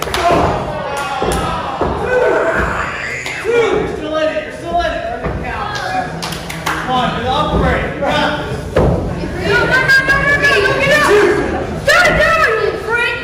I'll pray.